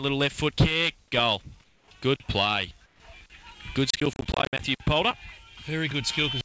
little left foot kick, goal. Good play. Good skillful play, Matthew Polder. Very good skill because